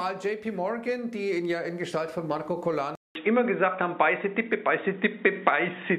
JP Morgan, die in, ja, in Gestalt von Marco Kolanovic immer gesagt haben, beiße Dippe, beiße Dippe, beiße